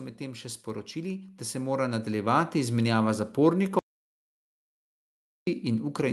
medtem še sporočili, da se mora nadaljevati izmenjava zapornikov in